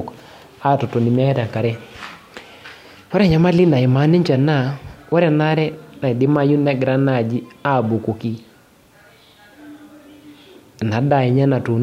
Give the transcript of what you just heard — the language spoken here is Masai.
atotoni meeta enkare ore enyamali naima ninche na metumoki laremok atotoni meeta enkare ore enaare natumoi negira nai abukoki enadaa enye natuuno